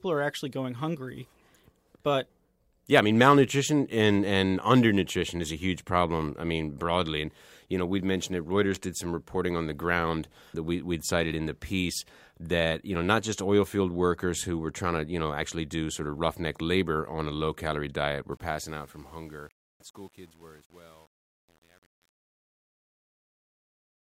are actually going hungry, but yeah, I mean malnutrition and and undernutrition is a huge problem. I mean broadly, and you know we'd mentioned it. Reuters did some reporting on the ground that we we'd cited in the piece that you know not just oil field workers who were trying to you know actually do sort of roughneck labor on a low calorie diet were passing out from hunger. School kids were as well. You know the average Venezuelan's lost somewhere north of 20